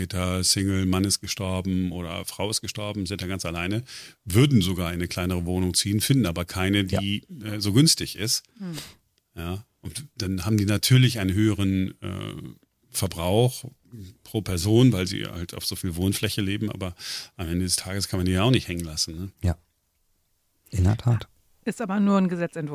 Single, Mann ist gestorben oder Frau ist gestorben, sind da ganz alleine, würden sogar in eine kleinere Wohnung ziehen, finden aber keine, die ja. äh, so günstig ist. Hm. Ja, und dann haben die natürlich einen höheren äh, Verbrauch pro Person, weil sie halt auf so viel Wohnfläche leben, aber am Ende des Tages kann man die ja auch nicht hängen lassen. Ne? Ja. In der Tat. Ist aber nur ein Gesetzentwurf,